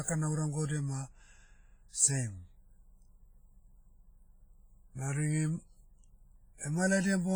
daka nauram gaudia ma, same. Na ringim, emailaidiam